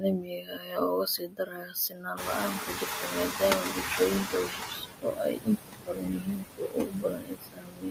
caalamiga ah ayaa uga sii daraya sinnaan la'aanta jirta, maadaama bulshooyinka la haybsooco ay inta badan yihiin kuwa ugu badan ee ay saamayso.